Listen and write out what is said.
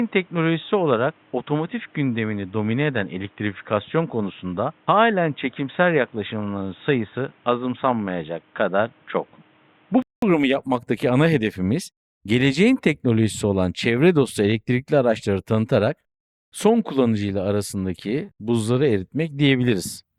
teknolojisi olarak otomotiv gündemini domine eden elektrifikasyon konusunda halen çekimsel yaklaşımların sayısı azımsanmayacak kadar çok. Bu programı yapmaktaki ana hedefimiz geleceğin teknolojisi olan çevre dostu elektrikli araçları tanıtarak son kullanıcıyla arasındaki buzları eritmek diyebiliriz.